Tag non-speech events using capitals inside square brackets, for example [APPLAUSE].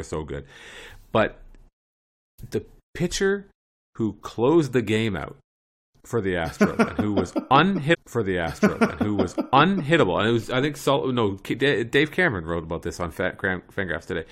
so good. But the pitcher who closed the game out for the Astros and who was [LAUGHS] unhittable. And it was, I think, Sol- no, Dave Cameron wrote about this on Fangraphs today.